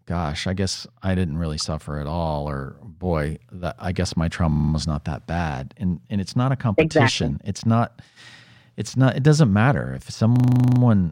gosh, I guess I didn't really suffer at all, or boy, that, I guess my trauma's not that bad. And and it's not a competition. Exactly. It's not it's not it doesn't matter if someone